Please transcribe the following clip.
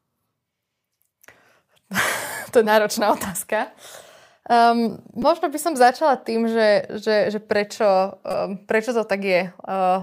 to je náročná otázka. Uh, Um, možno by som začala tým, že, že, že prečo, um, prečo to tak je. Uh,